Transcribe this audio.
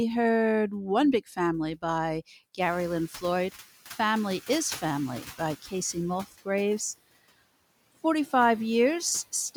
heard One Big Family by Gary Lynn Floyd, Family is Family by Kacey Musgraves, 45 Years, Stan